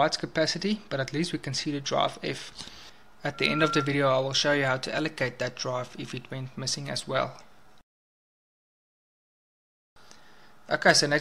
bytes capacity, but at least we can see the drive If At the end of the video I will show you how to allocate that drive if it went missing as well. Okay, so next